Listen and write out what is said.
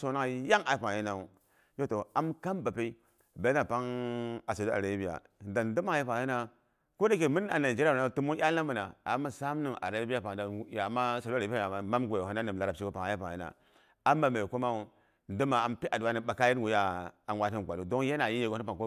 sonongha yaune a yepang nyinawu. Zheko toh am kam ba pi bari da pang saudi arabiya dang dema yepang nyina. Ko dayike min a nizheriya tə mong iyal na mena ama mə saam nim saudi arabia. Pang, ya mam gaiyohina nyin larabci am mamme kumawu, doma am pi adu'a na ning ɓakyaiyet ngnya ngwaat hin a kwalu. Dong yanayi yegohin pang ko